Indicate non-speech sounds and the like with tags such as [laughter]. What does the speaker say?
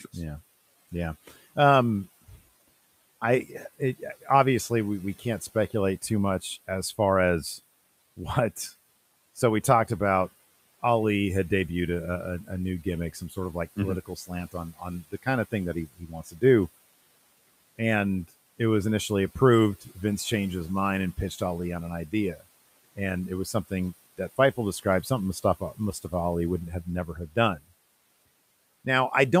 Yeah, yeah. Um, I it, obviously we, we can't speculate too much as far as [laughs] what. So we talked about Ali had debuted a, a, a, new gimmick, some sort of like mm-hmm. political mm-hmm. slant on on the kind of thing that he, he wants to do. And it was initially approved. Vince changed his mind and pitched Ali on an idea. And it was something that Fightful described, something Mustafa, Mustafa Ali wouldn't have never have done. Now, I don't